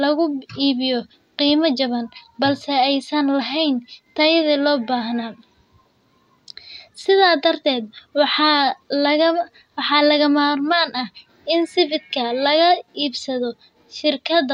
lagu iibiyo qiimo jaban balse aysan laheyn tayadii loo baahnaa. Sidaa darteed, waxaa lagama maarmaan ah in sibidhka laga iibsado shirkado